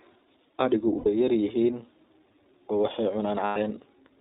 Adhigu way yar yihiin oo waxay cunaan caleen.